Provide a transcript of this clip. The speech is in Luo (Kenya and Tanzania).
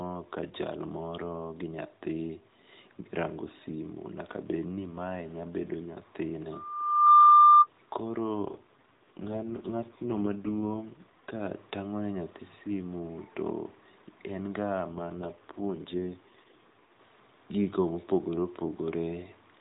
ka jal moro gi nyathi, girango simu nyaka bedni mae nyabedo nyathine. Koro ng'atno maduong' ka tang'one nyathi simu to en ga mana puonje gigo mopogore opogore.